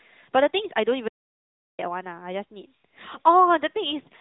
but the thing is I don't even that one lah I just need oh the thing is